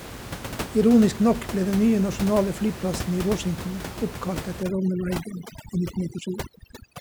Ironisk nok ble den nye nasjonale flyplassen i Washington oppkalt etter Ronald Reagan i 1997.